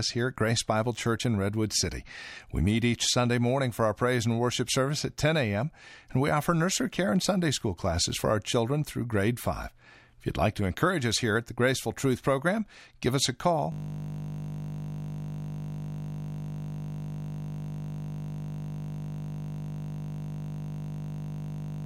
us here at Grace Bible Church in Redwood City. We meet each Sunday morning for our praise and worship service at 10 a.m., and we offer nursery care and Sunday school classes for our children through grade 5. If you'd like to encourage us here at the Graceful Truth Program, give us a call